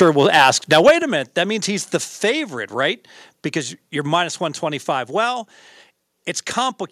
will ask, now, wait a minute, that means he's the favorite, right? Because you're minus 125. Well, it's complicated